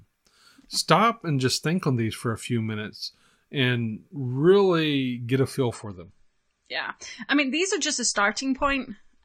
Stop and just think on these for a few minutes and really get a feel for them. Yeah. I mean, these are just a starting point